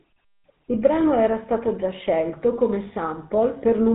Il brano era stato già scelto come sample per